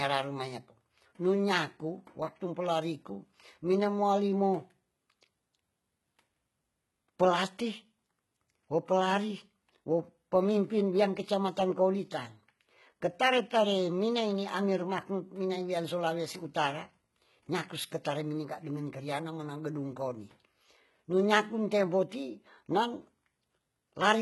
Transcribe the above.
nera ruma nyaku nu nyaku waktum pelariku nine moali mo pelatih wo pelari wo pemimpin wiang kecamatan kauditan ketare tare minaingi anger maku minaingi an sulawesi utara nyakus ketae miningkat dengan kariana mena gedung koni nu nyakun tempo ti nan lari